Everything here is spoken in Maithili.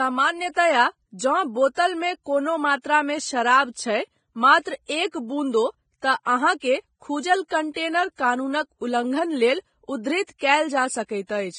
सामान्यतया, जँ बोतलमे कोनो मात्रामे शराब छै ,मात्र एक बून्दो, तँ अहाँकेँ खुजल कंटेनर कानूनक उल्लङ्घन लेल उद्धृत कयल जा सकैत अछि।